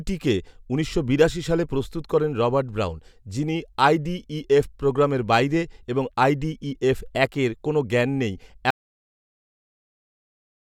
কে উনিশশো বিরাশি সালে প্রস্তুত করেন রবার্ট ব্রাউন, যিনি আই.ডি.ই.এফ প্রোগ্রামের বাইরে এবং আই.ডি.ই.এফ এক এর কোন জ্ঞান নেই,